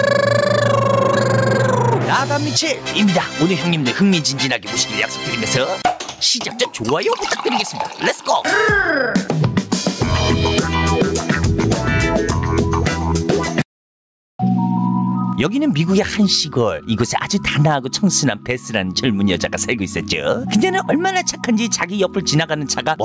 나가미첼입니다 오늘 형님들 흥미진진하게 보시길 약속드리면서 시작자 좋아요 부탁드리겠습니다 렛츠고 여기는 미국의 한 시골 이곳에 아주 단아하고 청순한 베스라는 젊은 여자가 살고 있었죠 그녀는 얼마나 착한지 자기 옆을 지나가는 차가